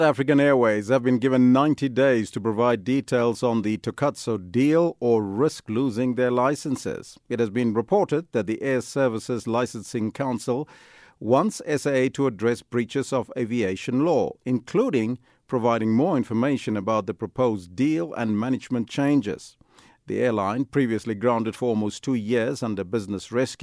African Airways have been given 90 days to provide details on the Takatso deal or risk losing their licenses. It has been reported that the Air Services Licensing Council wants SAA to address breaches of aviation law, including providing more information about the proposed deal and management changes. The airline, previously grounded for almost two years under business rescue,